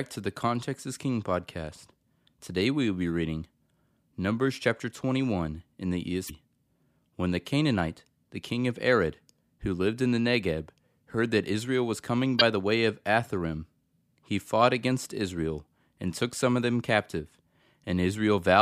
to the Context is King podcast. Today we will be reading Numbers chapter 21 in the ESV. When the Canaanite, the king of Arad, who lived in the Negeb, heard that Israel was coming by the way of Atharim, he fought against Israel and took some of them captive. And Israel vowed